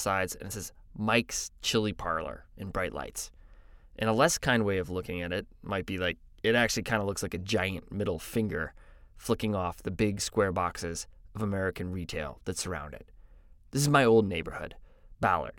sides, and it says Mike's Chili Parlor in bright lights. And a less kind way of looking at it might be like it actually kind of looks like a giant middle finger flicking off the big square boxes of American retail that surround it. This is my old neighborhood, Ballard.